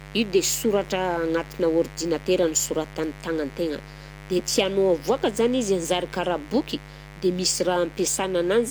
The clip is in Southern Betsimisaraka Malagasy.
io dia soratra agnatinà ordinatera nosoratan'ny tagnan-tegna, dia tianao avoaka zany izy hanzary karaha boky dia misy raha ampiasana ananzy